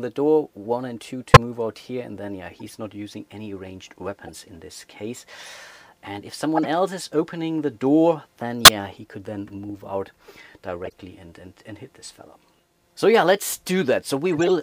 the door, one and two to move out here, and then yeah, he's not using any ranged weapons in this case. And if someone else is opening the door, then yeah, he could then move out directly and, and, and hit this fellow. So yeah, let's do that. So we will